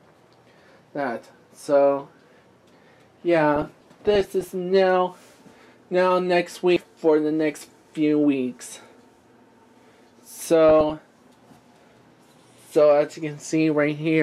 That so yeah, this is now now next week for the next few weeks. So so as you can see right here